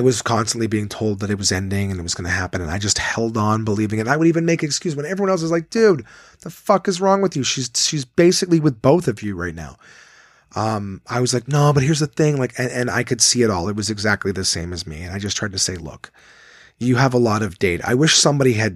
was constantly being told that it was ending and it was going to happen. And I just held on believing it. I would even make an excuse when everyone else was like, dude, the fuck is wrong with you? She's, she's basically with both of you right now. Um, I was like, no, but here's the thing. Like, and, and I could see it all. It was exactly the same as me. And I just tried to say, look, you have a lot of date. I wish somebody had,